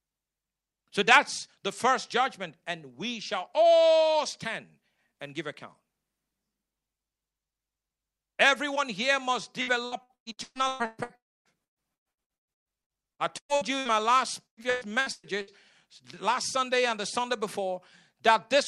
So that's the first judgment, and we shall all stand and give account. Everyone here must develop eternal perspective. I told you in my last previous messages, last Sunday and the Sunday before, that this